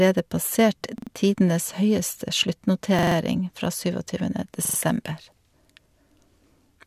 allerede passert tidenes høyeste sluttnotering fra 27. desember.